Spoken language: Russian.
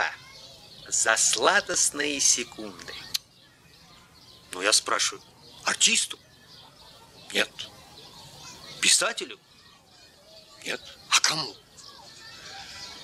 за сладостные секунды». Ну я спрашиваю, артисту? Нет. Писателю? Нет. А кому?